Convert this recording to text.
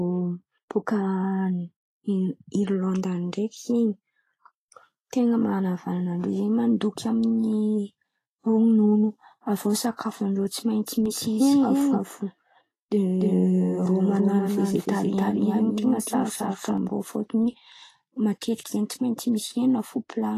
bôka Irlandy an̈y ndraiky zen̈y! Ten̈a man̈avanan̈a rô zen̈y mandoky amin'ny ronono. Aviô sakafo ndrô tsy maintsy misy hena fo. De rô man̈ano vegetariain ten̈a sarosarotrô am-drô. Fotony tsy maintsy misy hena fo pla-ndrô